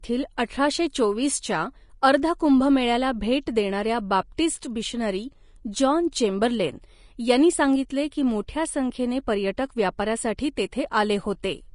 येथील अठराशे चोवीसच्या अर्ध कुंभमेळ्याला भेट देणाऱ्या बाप्टिस्ट मिशनरी जॉन चेंबरलेन यांनी सांगितले की, मोठ्या संख्येने पर्यटक व्यापारासाठी तेथे आले होते.